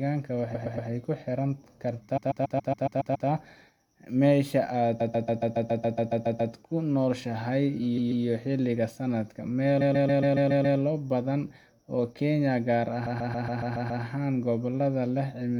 deeganka waxeey kuxiran kartaa meesha aad kunoshahay iyo xiliga sanadka, meela badan oo kenya gaar ahaan gobolada leh